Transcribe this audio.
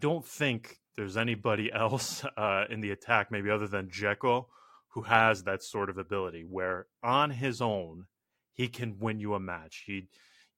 don't think there's anybody else uh, in the attack, maybe other than Dzeko, who has that sort of ability where on his own he can win you a match. He,